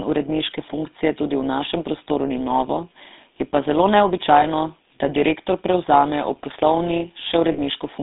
in uredniške funkcije tudi v našem prostoru ni novo, je pa zelo neobičajno, da direktor prevzame ob poslovni še uredniško